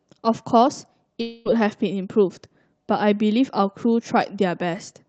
of course could have been improved but I believe our crew tried their best